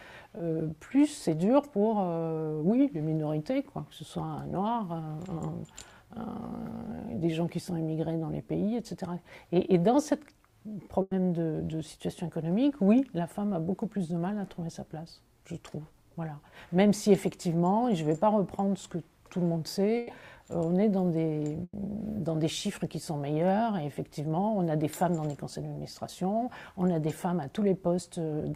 Euh, plus c'est dur pour, euh, oui, les minorités, quoi, que ce soit un noir, un euh, des gens qui sont immigrés dans les pays, etc. Et, dans ce problème de, situation économique, oui, la femme a beaucoup plus de mal à trouver sa place, je trouve. Voilà. Même si effectivement, et je ne vais pas reprendre ce que tout le monde sait, euh, on est dans des, dans des chiffres qui sont meilleurs, et effectivement, on a des femmes dans les conseils d'administration, on a des femmes à tous les postes euh, dans